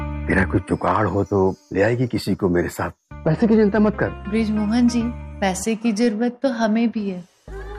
मेरा कोई जुगाड़ हो तो ले आएगी किसी को मेरे साथ पैसे की चिंता मत कर ब्रिज मोहन जी पैसे की जरूरत तो हमें भी है